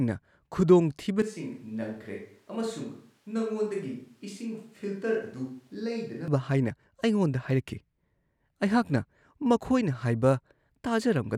ꯈꯨꯗꯣꯡꯊꯤꯕꯁꯤꯡ ꯅꯪꯈ꯭ꯔꯦ ꯑꯃꯁꯨꯡ ꯅꯉꯣꯟꯗꯒꯤ ꯏꯁꯤꯡ ꯐꯤꯜꯇꯔ ꯑꯗꯨ ꯂꯩꯗꯅꯕ ꯍꯥꯏꯅ ꯑꯩꯉꯣꯟꯗ ꯍꯥꯏꯔꯛꯈꯤ ꯫ ꯑꯩꯍꯥꯛꯅ ꯃꯈꯣꯏꯅ ꯍꯥꯏꯕ ꯇꯥꯖꯔꯝꯒꯗꯕꯅꯤ